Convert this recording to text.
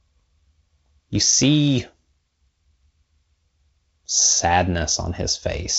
you see sadness on his face.